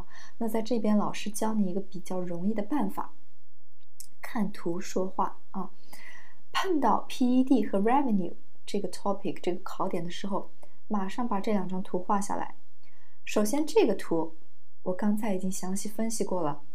那在这边老师教你一个比较容易的办法，看图说话啊。碰到 PED 和 revenue 这个 topic 这个考点的时候，马上把这两张图画下来。首先，这个图我刚才已经详细分析过了